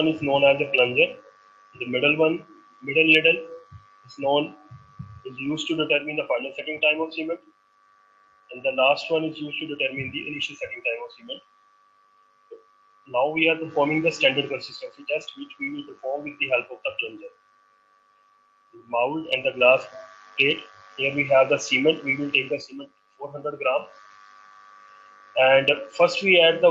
one is known as the plunger. The middle one, middle needle is known, is used to determine the final setting time of cement. And the last one is used to determine the initial setting time of cement now we are performing the standard consistency test, which we will perform with the help of the plunger. Mould and the glass plate. Here we have the cement. We will take the cement 400 gram. And first we add the